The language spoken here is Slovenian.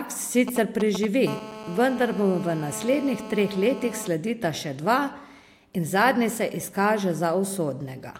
sicer preživi, vendar mu v naslednjih treh letih sledita še dva, in zadnji se izkaže za usodnega.